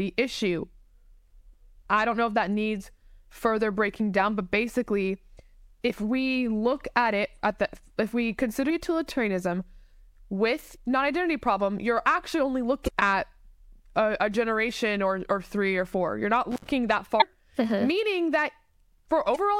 issue. I don't know if that needs further breaking down, but basically, if we look at it at the if we consider utilitarianism with non-identity problem, you're actually only looking at a, a generation or or three or four. You're not looking that far meaning that for overall